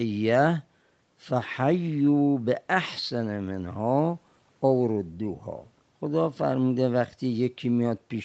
تحیه فحیو به احسن منها او ردوها خدا فرموده وقتی یکی میاد پیش